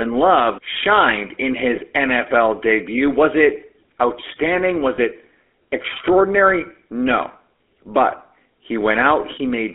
Love shined in his NFL debut. Was it outstanding? Was it extraordinary? No. But he went out, he made